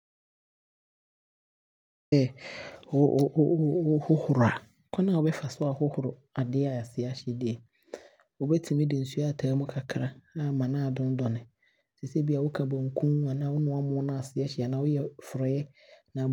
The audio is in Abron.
wo hohoro a, kwane a wobɛfa so aahohoro adeɛ a aseɛ aahye he die. Wobɛtumi de nsuo aatae mu kakra aa ma no adondɔne. Tesɛ bia woka banku anaa wonoa moo na aseɛ hye a,anaa woyɛ frɔeɛ na